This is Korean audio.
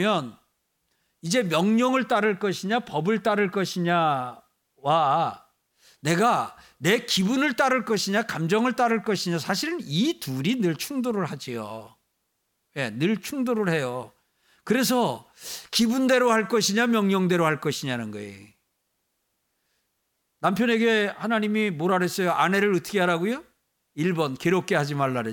이제 명령을 따를 것이냐 법을 따를 것이냐와 내가 내 기분을 따를 것이냐 감정을 따를 것이냐 사실은 이 둘이 늘 충돌을 하지요. 예, 늘 충돌을 해요. 그래서 기분대로 할 것이냐 명령대로 할 것이냐는 거예요. 남편에게 하나님이 뭐라 그랬어요? 아내를 어떻게 하라고요? 1번 괴롭게 하지 말라